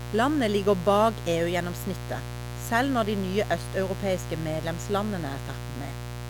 Landet ligger bak EU-gjennomsnittet , selv når de nye østeuropeiske medlemslandene er tatt med.